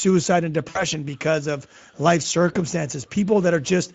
suicide and depression because of life circumstances. People that are just